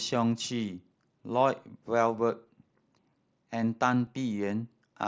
Seong Chee Lloyd Valberg and Tan Biyun are